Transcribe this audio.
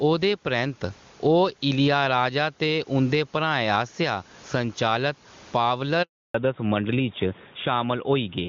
ओह्‌दे परैंत्त, ओह् इलैयाराजा ते उं'दे भ्राएं आसेआ संचालत पावलर ब्रदर्स मंडली च शामल होई गे।